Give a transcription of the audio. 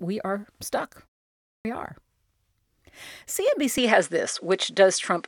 we are stuck we are. CNBC has this, which does Trump